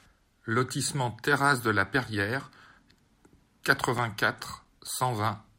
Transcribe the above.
Lotissement Terrasses de la Peyriere, quatre-vingt-quatre, cent vingt